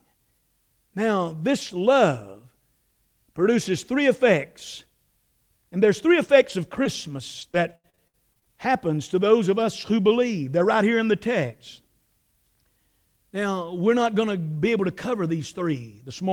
Now, this love produces three effects. And there's three effects of Christmas that happens to those of us who believe. They're right here in the text. Now, we're not going to be able to cover these three this